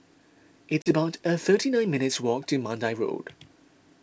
it's about a thirty nine minutes' walk to Mandai Road